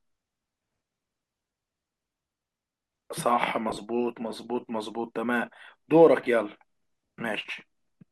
صح مظبوط مظبوط مظبوط تمام دورك يلا ماشي